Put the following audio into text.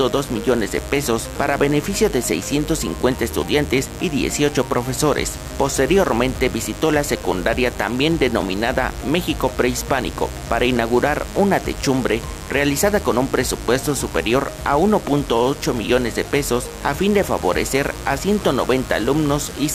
millones de pesos para beneficio de 650 estudiantes y 18 profesores. Posteriormente visitó la secundaria también denominada México Prehispánico para inaugurar una techumbre realizada con un presupuesto superior a 1.8 millones de pesos a fin de favorecer a 190 alumnos y